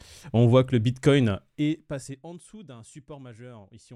On voit que le Bitcoin est passé en dessous d'un support majeur. Ici, on